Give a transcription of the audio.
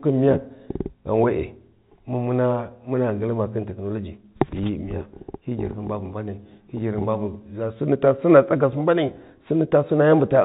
khin miya? ghan we’e mun muna ngilma khin Technology hi Jarhin bu mbanai, yi jarhin bu ʒha sinni ta sina tsagasi mbanai, sini ta sina yani buta